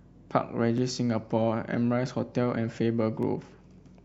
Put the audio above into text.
Park Regis Singapore Amrise Hotel and Faber Grove